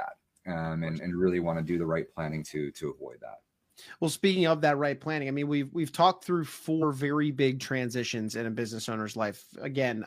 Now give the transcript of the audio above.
that um, and, and really want to do the right planning to to avoid that. Well, speaking of that right planning, I mean we've we've talked through four very big transitions in a business owner's life. Again,